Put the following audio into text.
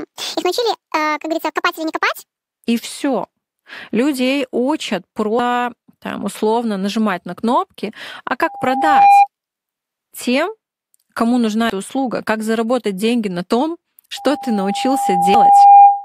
Их научили, э, как говорится, копать или не копать, и все. Людей учат просто там, условно нажимать на кнопки, а как продать тем, кому нужна эта услуга, как заработать деньги на том, что ты научился делать.